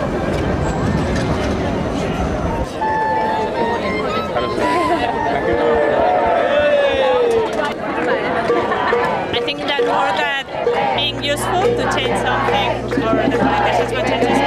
think that more than being useful to change something or the to